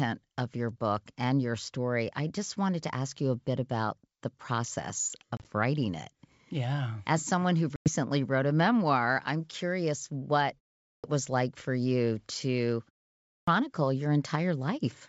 of your book and your story, I just wanted to ask you a bit about the process of writing it. Yeah. As someone who recently wrote a memoir, I'm curious what it was like for you to chronicle your entire life.